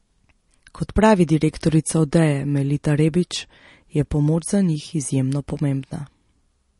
Kot pravi direktorica Odeje Melita Rebič, je pomoč za njih izjemno pomembna.